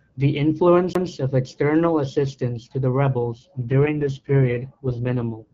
The influence of external assistance to the rebels during this period was minimal.